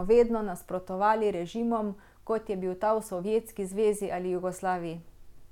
vedno nasprotovali režimom, kot je bil ta v Sovjetski zvezi ali Jugoslaviji.